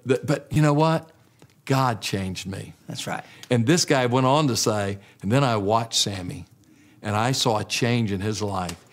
that but you know what? God changed me. That's right. And this guy went on to say, and then I watched Sammy and I saw a change in his life